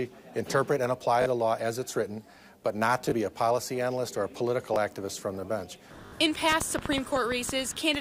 interpret and apply the law as it's written, but not to be a policy analyst or a political activist from the bench. In past Supreme Court races, candidates